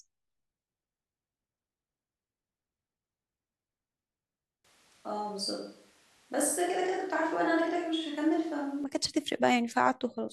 اه بالظبط بس كده كده كنت عارفه بقى ان انا كده كده مش هكمل فما كانتش هتفرق بقى يعني فقعدت وخلاص